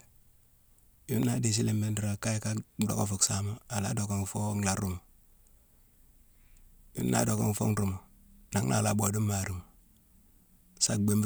yuna dhiisilé mbéghine dorong, a kaye a docka fu saama, a la dockaghi foo nlhaa rummu. Yune naa dockaghi foo nruumu, nangh na a la boode nmaarima. Saa bhimbir